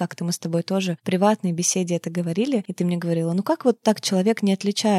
как то мы с тобой тоже в приватной беседе это говорили, и ты мне говорила, ну как вот так человек не отличает